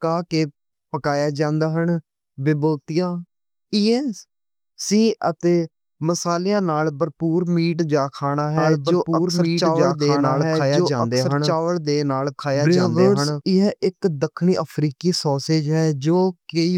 سِکا کے پکایا جاندا ہے۔ بوبوتی ایہہ مصالحیاں نال بھرپور میٹ دا کھانا ہے۔ جو اکثر چاول دے نال کھائے جان دے۔ ایہہ اک دکھنی افریقی سوسےج ہے۔ جو کہ کئی